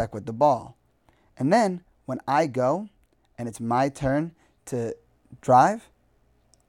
with the ball. And then when I go and it's my turn to drive,